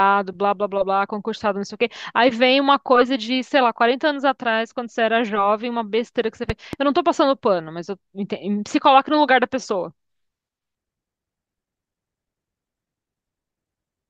blá, blá, blá, blá, concursado, não sei o quê. Aí vem uma coisa de, sei lá, 40 anos atrás, quando você era jovem, uma besteira que você fez. Eu não tô passando pano, mas eu ente- se coloca no lugar da pessoa.